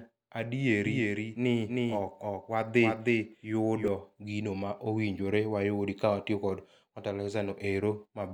adieri ni ok wadhi yudo gino ma owinjore wayud ka ok watiyo kod fertilizer no ero